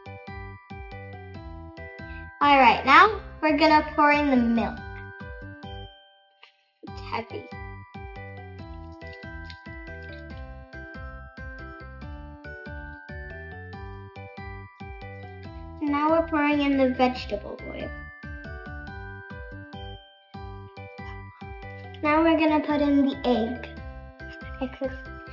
All right, now we're gonna pour in the milk. It's heavy. Now we're pouring in the vegetable oil. Now we're gonna put in the egg. I put,